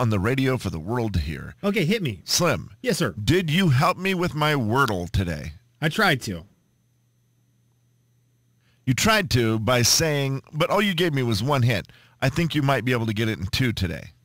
on the radio for the world to hear. Okay, hit me. Slim. Yes, sir. Did you help me with my Wordle today? I tried to. You tried to by saying, but all you gave me was one hint. I think you might be able to get it in two today.